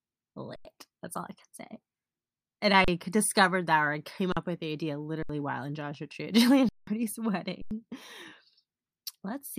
lit. That's all I can say. And I discovered that or I came up with the idea literally while in Joshua Tree at Jillian Marty's wedding. Let's